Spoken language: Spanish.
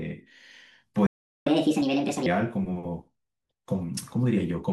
de, podría decirse a nivel empresarial, como, com- ¿cómo diría yo?